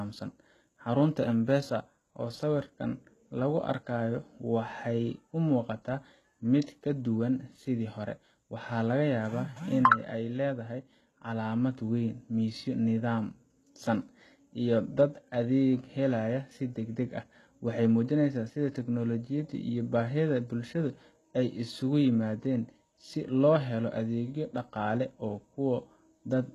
nidaamsan. Xarunta M-Pesa ee sawirkan lagu arkayo waxay u muuqataa mid ka duwan sidii hore: waxaa laga yaabaa in ay leedahay calaamad weyn, miisyo nidaamsan, iyo dad adeeg helaya si degdeg ah. Waxay muujinaysaa sida tiknoolajiyada iyo baahida bulshada ay isugu yimaadeen si loo helo adeegyo dhaqaale oo ku